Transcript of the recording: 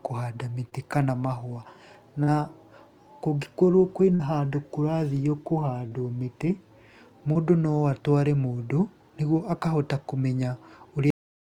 kũhanda mĩtĩ kana mahũa. Na kũngĩkorwo kũina handũ kũrathio kũhandwo mĩtĩ, mũndũ no atware mũndũ, nĩguo akahota kũmenya ũrĩa